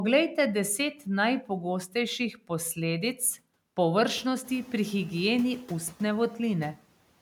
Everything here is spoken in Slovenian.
Poglejte deset najpogostejših posledic površnosti pri higieni ustne votline.